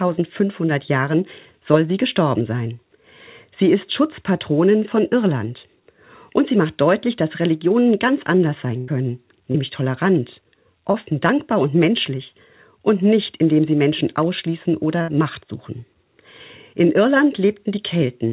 1500 Jahren, soll sie gestorben sein. Sie ist Schutzpatronin von Irland. Und sie macht deutlich, dass Religionen ganz anders sein können, nämlich tolerant, offen, dankbar und menschlich und nicht, indem sie Menschen ausschließen oder Macht suchen. In Irland lebten die Kelten